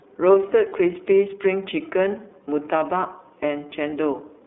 Roasted Crispy Spring Chicken murtabak and chendol